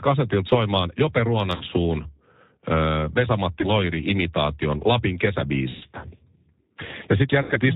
kasetilta soimaan Jope Ruonansuun öö, Vesamatti Loiri imitaation Lapin kesäbiisistä. Ja sitten jätkät istu